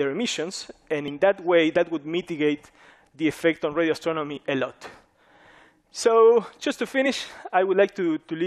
their emissions, and in that way, that would mitigate the effect on radio astronomy a lot. So just to finish, I would like to, to leave